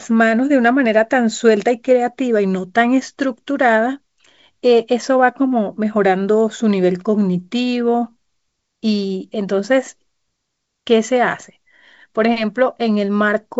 manos de una manera tan suelta y creativa y no tan estructurada eh, eso va como mejorando su nivel cognitivo y entonces, ¿qué se hace? Por ejemplo, en el marco